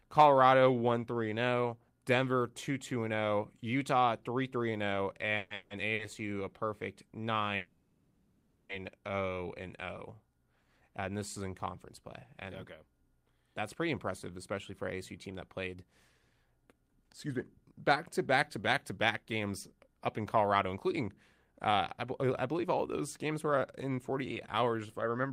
Colorado one three and zero. Oh, Denver 2 2 and 0, Utah 3 3 and 0, and ASU a perfect 9 0 and 0 and this is in conference play. And okay. that's pretty impressive, especially for ASU team that played. Excuse me, back to back to back to back games up in Colorado, including uh, I, b- I believe all those games were uh, in 48 hours, if I remember